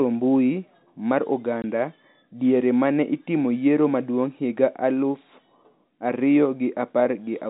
mbui mar oganda diere ma ne itimo yiero maduong` higa mar aluf ariyo gi apar gi